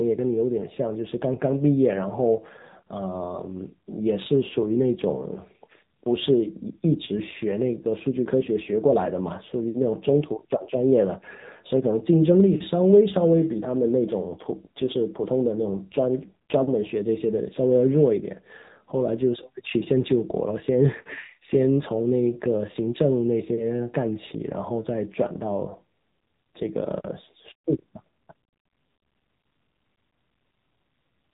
也跟你有点像，就是刚刚毕业，然后，嗯，也是属于那种不是一一直学那个数据科学学过来的嘛，属于那种中途转专业的，所以可能竞争力稍微稍微比他们那种普就是普通的那种专专门学这些的稍微要弱一点，后来就稍微曲线救国了，先 先从那个行政那些干起，然后再转到这个